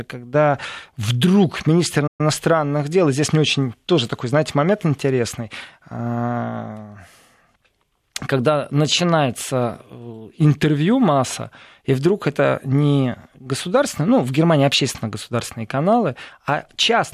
когда вдруг министр иностранных дел, и здесь не очень тоже такой, знаете, момент интересный а, – когда начинается э, интервью масса, и вдруг это не государственные, ну, в Германии общественно-государственные каналы, а частные